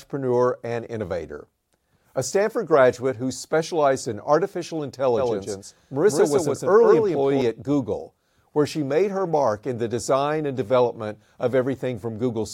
entrepreneur, and innovator. A Stanford graduate who specialized in artificial intelligence, Marissa was an early employee at Google, where she made her mark in the design and development of everything from Google